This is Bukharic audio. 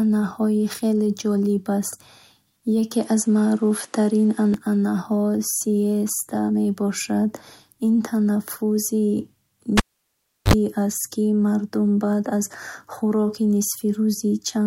анъанаҳои хеле ҷолиб аст. Яке аз маъруфтарин анъанаҳо — “Сиеста” мебошад. Ин танаффуси аст, ки мардум баъд аз хӯроки нисфирӯзӣ чанд